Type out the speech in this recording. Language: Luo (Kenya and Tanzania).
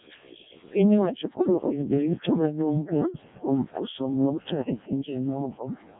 Piny owacho koro oyudo yuto maduonga kuom uso mauta e pinje maoko